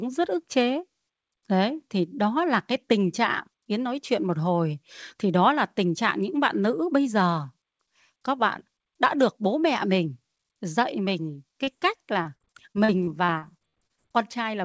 rất ức chế đấy thì đó là cái tình trạng yến nói chuyện một hồi thì đó là tình trạng những bạn nữ bây giờ các bạn đã được bố mẹ mình dạy mình cái cách là mình và con trai là